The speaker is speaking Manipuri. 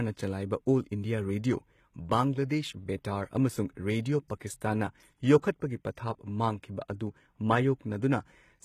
ꯆꯂꯥꯏꯕ all India radio, Bangladesh Betar, ꯑꯃꯁꯨꯡ ꯔꯦꯗꯤꯑꯣ ꯄꯥꯀꯤꯁꯇꯥꯟꯅ, ꯌꯣꯛꯈꯠꯄꯒꯤ ꯄꯊꯥꯞ ꯃꯥꯡꯈꯤꯕ ꯑꯗꯨ ꯃꯥꯌꯣꯛꯅꯗꯨꯅ,